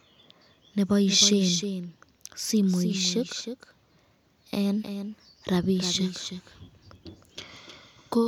neboisyen simoisyek eng rapishek,